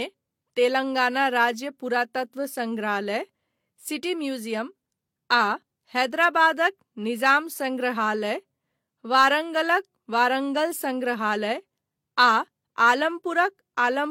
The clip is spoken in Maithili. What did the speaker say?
तेलङ्गाना राज्य पुरातत्व सङ्ग्रहालय, सिटी म्यूजियम आ हैदराबादक निजाम सङ्ग्रहालय, वारङ्गलक वारङ्गल सङ्ग्रहालय, आ आलमपुरक